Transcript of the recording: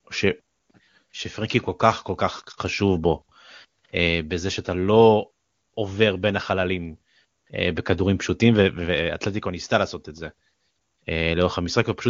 ש... שפרנקי כל כך כל כך חשוב בו, אה, בזה שאתה לא עובר בין החללים אה, בכדורים פשוטים, ו... ואתלטיקו ניסתה לעשות את זה. אה, לאורך המשחק הוא פשוט